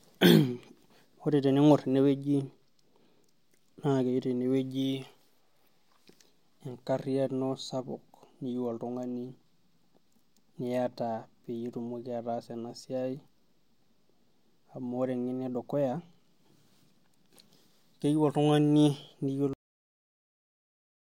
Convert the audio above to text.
Ore tening'or tenewueji naa enkariano sapuk toltung'ani niata peeitumoki ataasa ena siai amu ore ninye enedukuya keyieu oltung'ani niyiolou